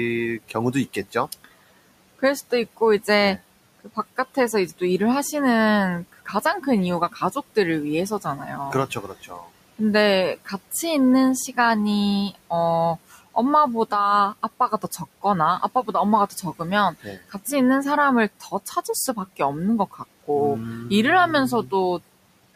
경우도 있겠죠? 그럴 수도 있고, 이제, 네. 그 바깥에서 이제 또 일을 하시는 그 가장 큰 이유가 가족들을 위해서잖아요. 그렇죠, 그렇죠. 근데 같이 있는 시간이 어 엄마보다 아빠가 더 적거나 아빠보다 엄마가 더 적으면 네. 같이 있는 사람을 더 찾을 수밖에 없는 것 같고 음. 일을 하면서도